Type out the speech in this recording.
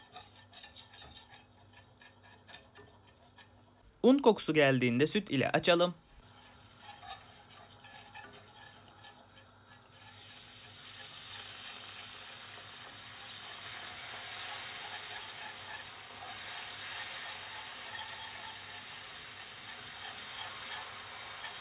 Un kokusu geldiğinde süt ile açalım.